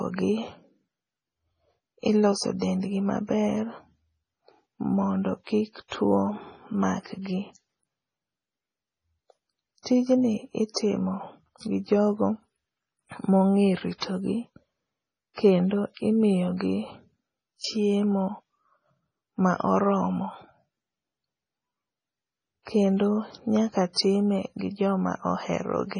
iloso dendgi maber, mondo kik two makgi. Tijni itimo gi jogo ma ongéyo ritogi. Kendo imiyogi chiemo ma oromo, kendo nyaka time gi joma oherogi.